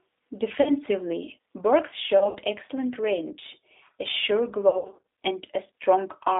Defensively, Burks showed excellent range, a sure glove and a strong